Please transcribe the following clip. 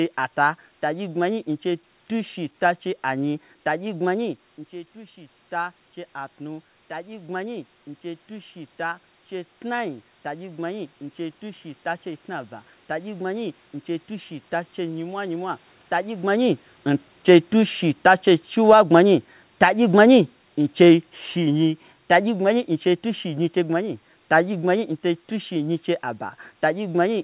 ata. Tagyi gbmanyi n chei tu shita chei anyi. Tagyi gbmanyi n chei tu shita chei atnu. Tagyi gbmanyi n chei tu shita chei tnai. Tagyi gbmanyi n chei tu shita chei tnaba. Tagyi gbmanyi n chei tu shita chei nyimwanyimwa. Tagyi gbmanyi n chei tu shita chei chiwagbmanyi. Tagyi gbmanyi n chei shi nyi. Tagyi gbmanyi n chei tu shi nyi chei gbmanyi. Tagyi gbmanyi n chei tu shi nyi chei aba. Tagyi gbmanyi